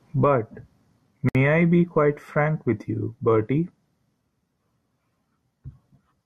But — may I be quite frank with you, Bertie?